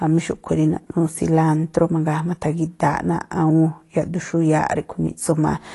jamí xúꞌkhui̱ rí naꞌthúún silántró mangaa, ma̱tha̱gída̱aꞌ náa̱ꞌ awúún yaꞌdu xúyaaꞌ ríꞌkhui̱, mi̱ꞌtsu jma̱a.